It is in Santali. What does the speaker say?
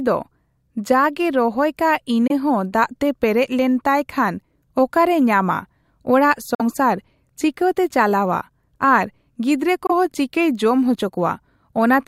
ᱫᱚ ᱡᱟᱜᱮ ᱨᱚᱦᱚᱭ ᱠᱟᱜ ᱤᱱᱟᱹ ᱦᱚᱸ ᱫᱟᱜᱛᱮ ᱯᱮᱨᱮᱪ ᱞᱮᱱᱛᱟᱭ ᱠᱷᱟᱱ ᱚᱠᱟᱨᱮ ᱧᱟᱢᱟ ᱚᱲᱟᱜ ᱥᱚᱝᱥᱟᱨ ᱪᱤᱠᱹᱟᱛᱮ ᱪᱟᱞᱟᱣᱟ ᱟᱨ ᱜᱤᱫᱽᱨᱟᱹ ᱠᱚᱸᱦᱚ ᱪᱤᱠᱟᱭ ᱡᱚᱢ ᱦᱚᱪᱚ ᱠᱚᱣᱟ ᱾ ᱚᱱᱟᱛᱮ